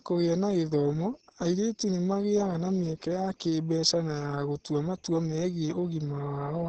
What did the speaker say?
kũgĩa na gĩthomo, airĩtu nĩ magĩaga na mĩeke ya kĩĩmbeca na ya gũtua matua megiĩ ũgima wao